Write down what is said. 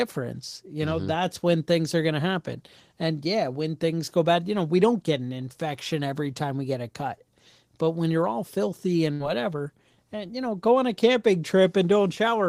difference you know mm-hmm. that's when things are going to happen and yeah when things go bad you know we don't get an infection every time we get a cut but when you're all filthy and whatever and you know go on a camping trip and don't shower